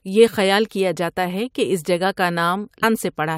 یہ خیال کیا جاتا ہے کہ اس جگہ کا نام چٹان سے پڑا